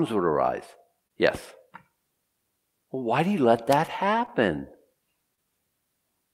would arise? Yes. Well, why did he let that happen?